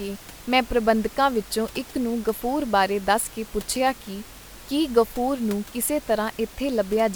ਕੇ ਮੈਂ ਪ੍ਰਬੰਧਕਾਂ ਵਿੱਚੋਂ ਇੱਕ ਨੂੰ ਗ਼ਫੂਰ ਬਾਰੇ ਦੱਸ ਕੇ ਪੁੱਛਿਆ ਕੀ ਕੀ ਗ਼ਫੂਰ ਨੂੰ ਕਿਸੇ ਤਰ੍ਹਾਂ ਇੱਥੇ ਲੱਭਿਆ